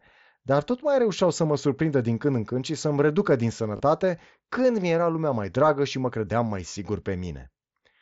dar tot mai reușeau să mă surprindă din când în când și să-mi reducă din sănătate când mi era lumea mai dragă și mă credeam mai sigur pe mine.